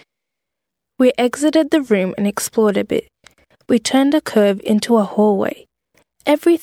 We exited the room and explored a bit, we turned a curve into a hallway. Everything